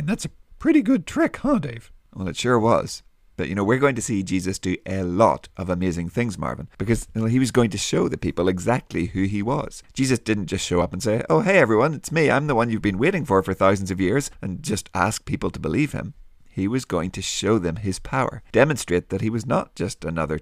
That's a pretty good trick, huh, Dave? Well, it sure was. But you know, we're going to see Jesus do a lot of amazing things, Marvin, because you know, he was going to show the people exactly who he was. Jesus didn't just show up and say, Oh, hey, everyone, it's me. I'm the one you've been waiting for for thousands of years, and just ask people to believe him. He was going to show them his power, demonstrate that he was not just another